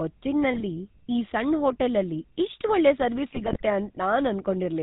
ಕೊಚ್ಚಿನ್ನಲ್ಲಿ ಈ ಸಣ್ ಹೋಟೆಲಲ್ಲಿ ಇಷ್ಟ್ ಒಳ್ಳೆ ಸರ್ವಿಸ್ ಸಿಗುತ್ತೆ ಅಂತ್ ನಾನ್ ಅನ್ಕೊಂಡಿರ್ಲಿಲ್ಲ!